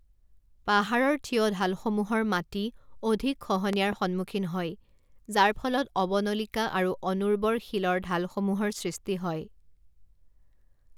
পাহাৰৰ থিয় ঢালসমূহৰ মাটি অধিক খহনীয়াৰ সন্মুখীন হয়, যাৰ ফলত অৱনলিকা আৰু অনুৰ্বৰ শিলৰ ঢালসমূহৰ সৃষ্টি হয়।